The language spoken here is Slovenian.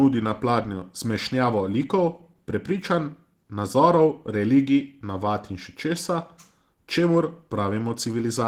ponudi na pladnju zmešnjavo likov, prepričanj, nazorov, religij, navad in še česa, čemur pravimo civilizacija.